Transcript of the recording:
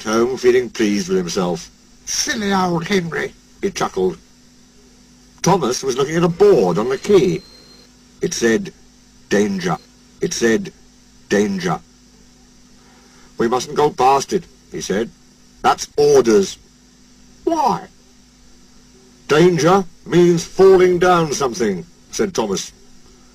home feeling pleased with himself. Silly old Henry, he chuckled. Thomas was looking at a board on the quay. It said, danger. We mustn't go past it, he said. That's orders. Why? Danger means falling down something said Thomas.